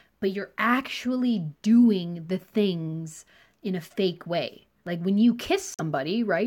but you're actually doing the things in a fake way. Like when you kiss somebody, right,